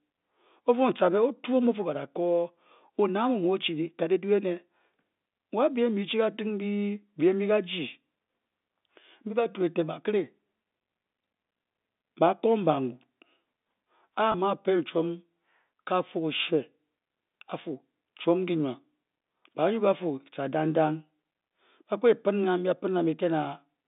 a-buu ne wo o-tworn o-fu badeko onet amu mu o-chi chwom ankyi ene wa byem mbyi byi-chi kantik WA byem mbyi kajii mbyi batu eten bakiri mbe ba-kre ng banyii A amu a-pem m chwom ke kafu oshe baaryuu ba-fu kyica dangdang ba-kpet epin kambyi ke na